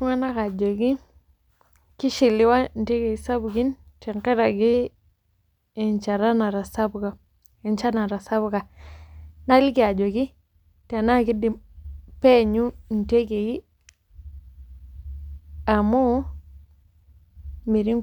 iltung'anak ajoki keishiliwa intekei sapukin tenkaraki enchan natasapuka naliki ajoki tenaa keidim peenyu intekei amu metii